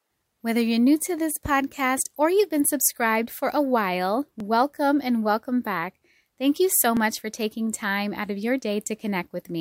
Whether you're new to this podcast or you've been subscribed for a while, welcome and welcome back. Thank you so much for taking time out of your day to connect with